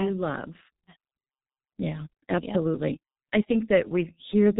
you love. Yeah, absolutely. Yeah. I think that we hear the